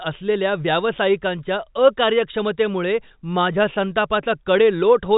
असलेल्या व्यावसायिकांच्या अकार्यक्षमतेमुळे माझ्या संतापाचा कडेलोट होत